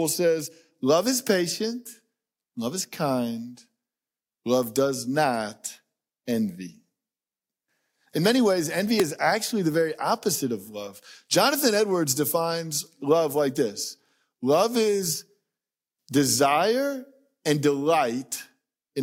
says, Love is patient, love is kind, love does not envy. In many ways, envy is actually the very opposite of love. Jonathan Edwards defines love like this love is desire and delight in